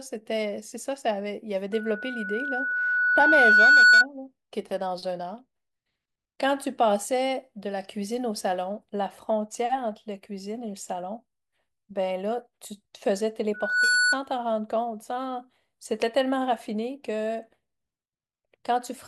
c'était, c'est ça, ça avait, il avait développé l'idée, là. Ta maison, mettons, là, qui était dans un arbre, quand tu passais de la cuisine au salon, la frontière entre la cuisine et le salon, Ben là, tu te faisais téléporter sans t'en rendre compte, sans... C'était tellement raffiné que quand tu